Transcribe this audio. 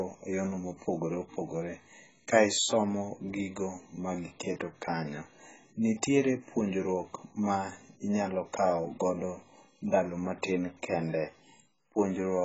eyorno mopogore opogore ka isomo gigo ma giketo kanyo. Nitiere puonjruok ma inyalo kawo godo ndalo matin kende. Puonjruok